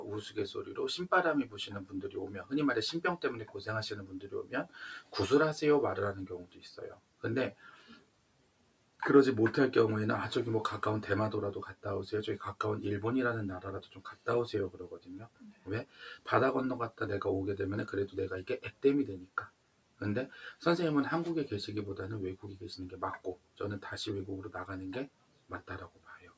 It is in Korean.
우스갯소리로 신바람이 부시는 분들이 오면 흔히 말해 신병 때문에 고생하시는 분들이 오면 구슬하세요 말을 하는 경우도 있어요 근데 그러지 못할 경우에는 아 저기 뭐 가까운 대마도라도 갔다 오세요 저기 가까운 일본이라는 나라라도 좀 갔다 오세요 그러거든요 네. 왜 바다 건너 갔다 내가 오게 되면 그래도 내가 이게 액땜이 되니까 근데 선생님은 한국에 계시기보다는 외국에 계시는 게 맞고 저는 다시 외국으로 나가는 게 맞다라고 봐요